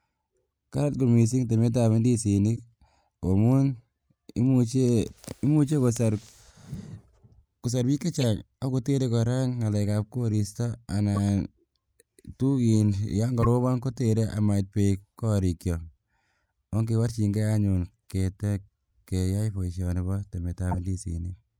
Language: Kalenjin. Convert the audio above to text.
Karan kot missing temet ab indisinik amun imuche imuche kosor kosor bik che chang akotere koraa ngalek ab koristo anan tuk in yon korobo kotere komait beek korik kyok, ogeborjin gee anyun keyai bpishoni bo temet ab indisinik.